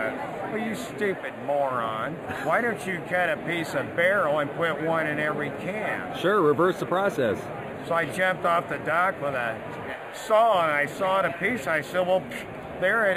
thought, well, you stupid moron. Why don't you cut a piece of barrel and put one in every can? Sure, reverse the process. So I jumped off the dock with a saw and I saw it a piece. I said, well, psh, there it